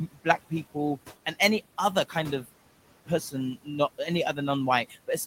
black people and any other kind of person, not any other non-white, but